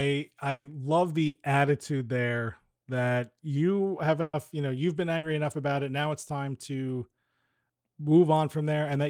I I love the attitude there that you have enough, you know, you've been angry enough about it. Now it's time to move on from there and that